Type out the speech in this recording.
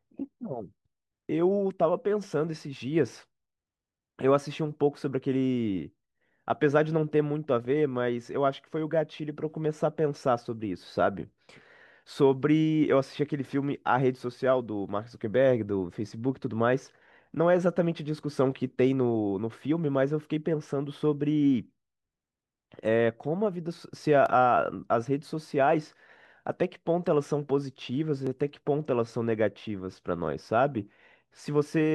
Então, eu tava pensando esses dias, eu assisti um pouco sobre aquele. Apesar de não ter muito a ver, mas eu acho que foi o gatilho pra eu começar a pensar sobre isso, sabe? Sobre. Eu assisti aquele filme A Rede Social do Mark Zuckerberg, do Facebook e tudo mais. Não é exatamente a discussão que tem no, no filme, mas eu fiquei pensando sobre. é, como a vida, so- se a- a- as redes sociais, até que ponto elas são positivas e até que ponto elas são negativas para nós, sabe? Se você